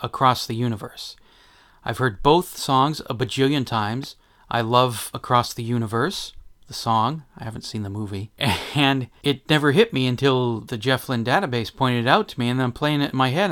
Across the Universe. I've heard both songs a bajillion times. I love Across the Universe, the song. I haven't seen the movie, and it never hit me until the Jeff database pointed it out to me, and then I'm playing it in my head, and